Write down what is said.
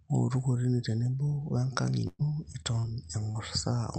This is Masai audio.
ootu kotini tenebo we nkang ino eton engor saa